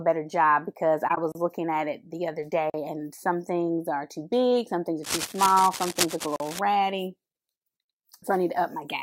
better job because I was looking at it the other day and some things are too big, some things are too small, some things look a little ratty. So I need to up my game.